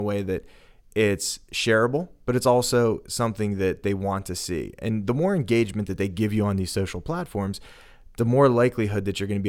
way that it's shareable, but it's also something that they want to see. And the more engagement that they give you on these social platforms, the more likelihood that you're going to be